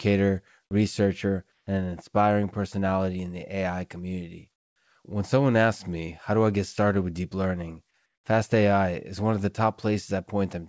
educator, researcher, and an inspiring personality in the AI community. When someone asks me, how do I get started with deep learning? Fast AI is one of the top places I point them